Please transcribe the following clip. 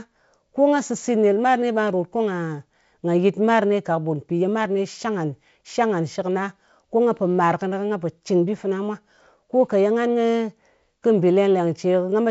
ko nga sɨsit nèr mar kɨnɨ ɓe nag rot ko nga, nga yɨt mar kɨni kɨɓut mpi ye mwa kɨni shang ngan, shang ngan nshɨkna, ko nga po mar kɨnɨ, ko nga po cɨn bi fana mwa. Ko ka ye ngan kɨ mbì leng-leng ce, nga me